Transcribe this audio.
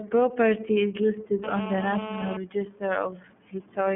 property is listed on the National Register of Historic